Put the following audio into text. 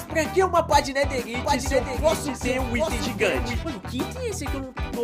pra que uma pá de netherite se eu posso ter um item gigante? Mano, que item é esse que eu não tô